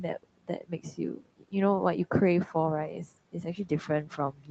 that that makes you you know what you crave for right is is actually different from you know